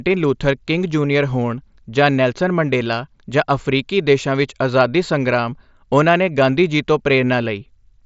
Luther King Junior ਹੋਣ ਜਾਂ Nelson Mandela ਜਾਂ ਅਫ਼ਰੀਕੀ ਦੇਸ਼ਾਂ ਵਿੱਚ ਅਜ਼ਾਦੀ ਸੰਗਰਾਮ, ਉਨ੍ਹਾਂ ਨੇ ਗਾਂਧੀ ਜੀ ਤੋਂ ਪ੍ਰੇਰਨਾ ਲਈ।